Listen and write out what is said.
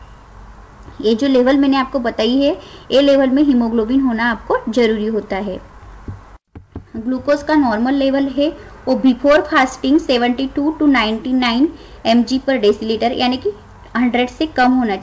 ये जो लेवल मैंने आपको बताई है ये लेवल में हीमोग्लोबिन होना आपको जरूरी होता है ग्लूकोज का नॉर्मल लेवल है वो बिफोर फास्टिंग 72 टू 99 एम पर डेसीलीटर यानी कि हंड्रेड से कम होना